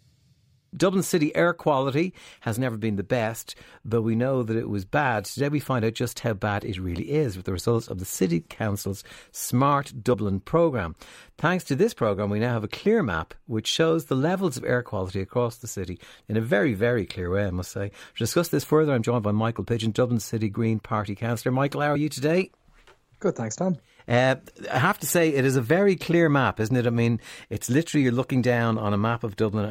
Dublin City air quality has never been the best, though we know that it was bad. Today we find out just how bad it really is with the results of the City Council's Smart Dublin programme. Thanks to this programme, we now have a clear map which shows the levels of air quality across the city in a very, very clear way, I must say. To discuss this further, I'm joined by Michael Pidgeon, Dublin City Green Party Councillor. Michael, how are you today? Good, thanks, Tom. Uh, I have to say, it is a very clear map, isn't it? I mean, it's literally you're looking down on a map of Dublin